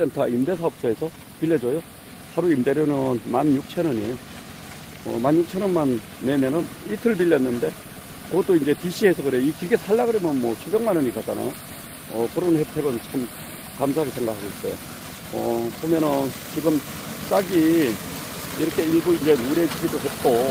임대사업소에서 빌려줘요. 하루 임대료는 16,000원이에요. 어, 16,000원만 내면은 이틀 빌렸는데 그것도 이제 DC에서 그래. 이 기계 살라 그러면 뭐 수백만 원이 가잖아. 어, 그런 혜택은 참 감사하게 생각하고 있어요. 어, 보면은 지금 싹이 이렇게 일부 이제 우레지기도 했고